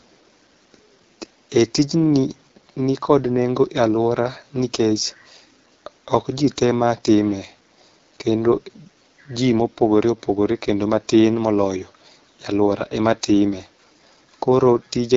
E tijni nikod nengo e aluora nikech ok jii te matime. Kendo jii mopogore opogore kendo matin moloyo e aluora ema time. Koro tije